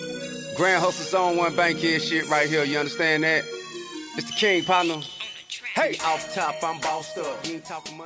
Grand Hustle on One Bank here shit right here. You understand that? It's the king, partner. Hey, off top, I'm bossed up. You ain't talking money,